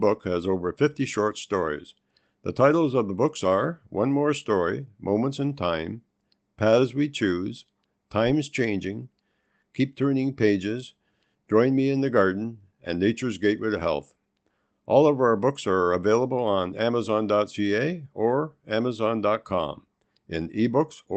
book has over 50 short stories. The titles of the books are One More Story, Moments in Time, Paths We Choose, Time's Changing, Keep Turning Pages, Join Me in the Garden, and Nature's Gateway to Health. All of our books are available on Amazon.ca or Amazon.com in ebooks